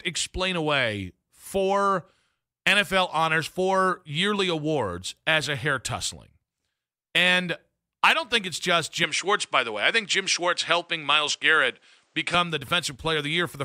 explain away four NFL honors, four yearly awards as a hair tussling. And I don't think it's just Jim Schwartz, by the way. I think Jim Schwartz helping Myles Garrett become the defensive player of the year for the